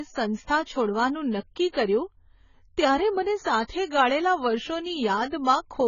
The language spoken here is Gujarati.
સંસ્થા છોડવાનું નક્કી કર્યું ત્યારે મને સાથે ગાળેલાં વર્ષોની યાદમાં